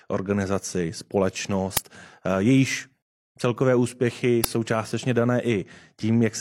organizaci, společnost. Eh, jejíž celkové úspěchy jsou částečně dané i tím, jak se